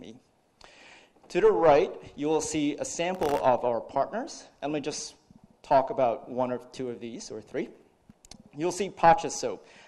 To the right, you will see a sample of our partners. And let me just talk about one or two of these, or three. You'll see Pacha Soap.